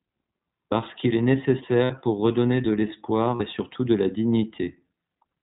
parce qu’il est nécessaire pour redonner de l’espoir et surtout de la dignité.